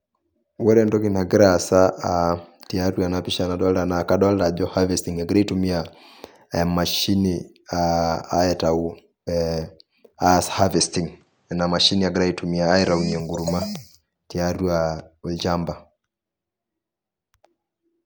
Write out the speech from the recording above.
Ore entoki nagira aasa aa, tiatua ena pisha nadoolta naa kadolta ajo cs[harvesting]cs egirai aitumia emashini aa aitayu ee aas cs[harvesting]cs ina mashini egirai aitumia aitaunye enkurrma tiatua olchamba.